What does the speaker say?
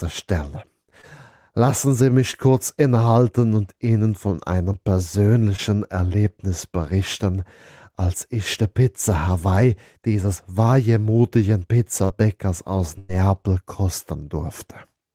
zur Stelle. Lassen Sie mich kurz innehalten und Ihnen von einem persönlichen Erlebnis berichten, als ich der Pizza Hawaii dieses wagemutigen Pizzabäckers aus Neapel kosten durfte